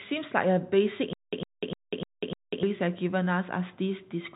seems like a basic police have given us are these